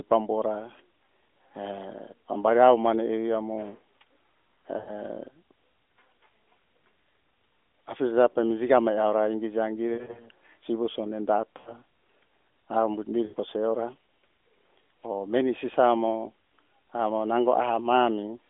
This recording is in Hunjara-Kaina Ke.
pambora pambaire awo mane ae amo afi jape mi jingame aurai ingi jaingire siwo sone data awo umbuto fesaora or meni sisaomo awo nango amami